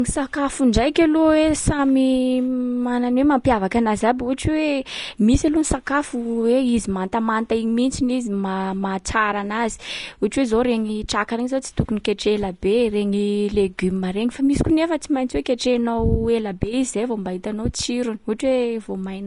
gny sakafo ndraiky aloha e samy imana ny hoe mampiavaka anazy aby. Ohatra hoe misy aloha ny sakafo hoe izy mantamanta iny mihitsiny izy ma- mahatsara anazy, ohatry hoe zao regny traka regny zao tsy tokony ketreha ela be, regny legumes regny. Fa misy koa nefa tsy maintsy hoe ketrehinao ela be izy zay vao mba hitanao tsirony, ohatra hoe voamaina